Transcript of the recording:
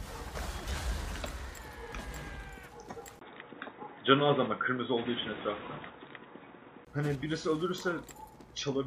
Canı az ama kırmızı olduğu için etrafta. Hani birisi öldürürse çalabilir